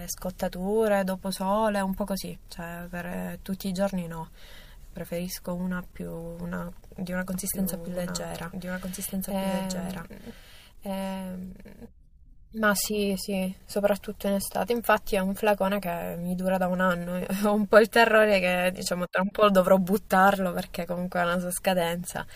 scottature, dopo sole, un po' così, cioè per eh, tutti i giorni no. Preferisco una più una- di una consistenza più leggera. Ehm, ma sì, sì, soprattutto in estate. Infatti è un flacone che mi dura da un anno. Ho un po' il terrore che, diciamo, tra un po' dovrò buttarlo perché comunque ha una sua scadenza.